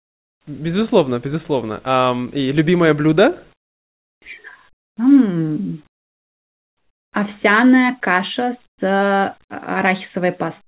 Безусловно, безусловно. Um, и любимое блюдо? Mm. Овсяная каша с а, арахисовой пастой.